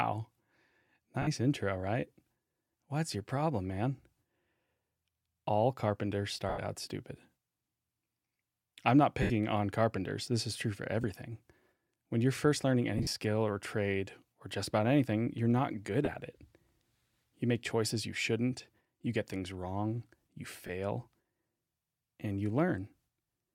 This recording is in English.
wow. Nice intro, right? What's your problem, man? All carpenters start out stupid. I'm not picking on carpenters. This is true for everything. When you're first learning any skill or trade or just about anything, you're not good at it. You make choices you shouldn't, you get things wrong, you fail, and you learn.